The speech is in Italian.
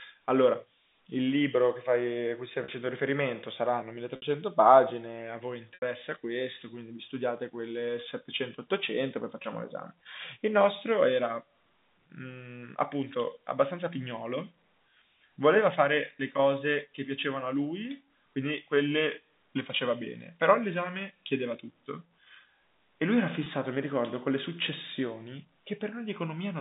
allora, il libro che fai, a cui stai facendo riferimento saranno 1300 pagine, a voi interessa questo, quindi vi studiate quelle 700-800, poi facciamo l'esame. Il nostro era mh, appunto abbastanza pignolo, voleva fare le cose che piacevano a lui quindi quelle le faceva bene, però l'esame chiedeva tutto. E lui era fissato, mi ricordo, con le successioni che per noi di economia non